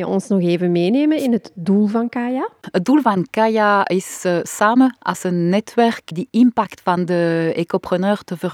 je ons nog even meenemen in het doel van Kaya? Het doel van Kaya is eh, samen als een netwerk die impact van de ecopreneur te